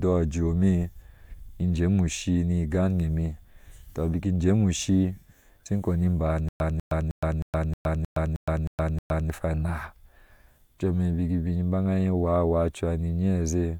in jemi ushi shin kpeni bana nu bakarfer anaa, ocu emeh bikim haan awa aen ni nyi azai